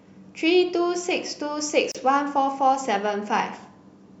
three two six two six one four four seven five